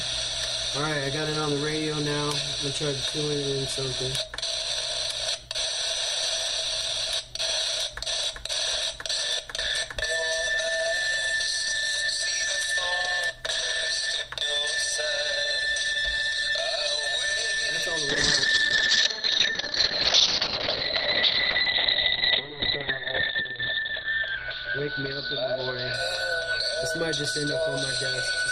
all right, I got it on the radio now. I'm gonna try to tune in something. all the way up. I don't know if that'll actually wake me up in the morning. This might just end up on my desk, just